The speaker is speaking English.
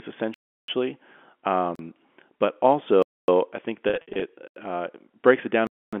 essentially. Um, but also, I think that it uh, breaks it down